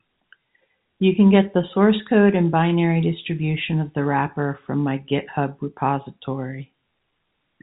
You can get the source code and binary distribution of the wrapper from my github repository.